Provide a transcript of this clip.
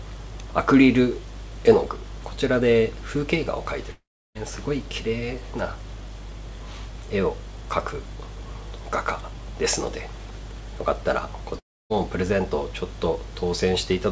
アクリル絵の具ちらで風景画を描いてすごい綺麗な絵を描く画家ですのでよかったらこち本プレゼントをちょっと当選していた